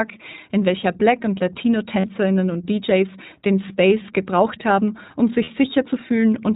in welcher Black- und Latino-Tänzerinnen und DJs den Space gebraucht haben, um sich sicher zu fühlen und